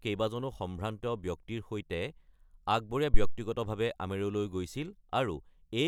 কেইবাজনো সম্ভ্ৰান্ত ব্যক্তিৰ সৈতে আকবৰে ব্যক্তিগতভাৱে আমেৰলৈ গৈছিল আৰু